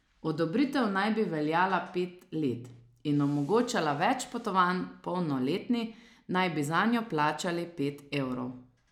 Odobritev naj bi veljala pet let in omogočala več potovanj, polnoletni naj bi zanjo plačali pet evrov.